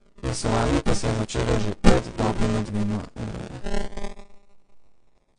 Glasovanje pa se je začelo že pred dobrima dvema urama.